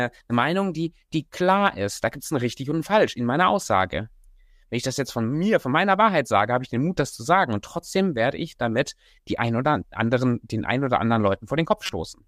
eine Meinung, die, die klar ist. Da gibt es ein richtig und ein falsch in meiner Aussage. Wenn ich das jetzt von mir, von meiner Wahrheit sage, habe ich den Mut, das zu sagen. Und trotzdem werde ich damit die ein oder anderen, den ein oder anderen Leuten vor den Kopf stoßen.